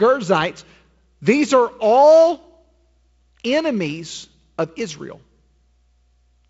Gerzites. These are all enemies of Israel.